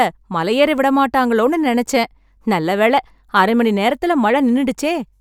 மலையேற விடமாட்டாங்களோன்னு நெனச்சேன்... நல்லவேள அரைமணி நேரத்துல மழை நின்னுடுச்சே...